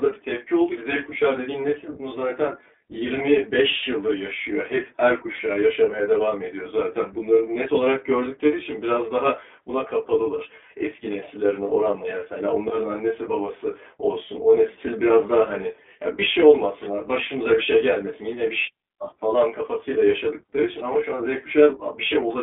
da bir tepki oldu. Z kuşağı dediğin nesil bunu zaten 25 yıldır yaşıyor. Hep her kuşağı yaşamaya devam ediyor zaten. Bunları net olarak gördükleri için biraz daha buna kapalılar. Eski nesillerine oranla mesela onların annesi babası olsun. O nesil biraz daha hani ya bir şey olmasın, başımıza bir şey gelmesin. Yine bir falan kafasıyla yaşadıkları için ama şu an Z kuşağı bir şey